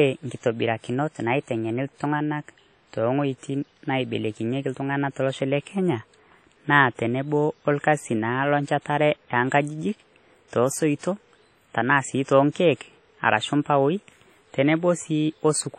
inkitobirak naiteng'eni iltung'anak toowaitin naaibelekenyieki iltung'anak tolosho le Kenya naa tenebo orkasi naa lenchetare oonkajijik osoitok arashu aa sii toonkeek ashu imbaoi, tenebo sii